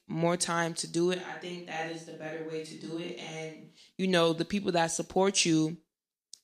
more time to do it, I think that is the better way to do it. And, you know, the people that support you